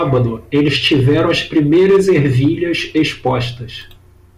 sábado eles tiveram as primeiras ervilhas expostas.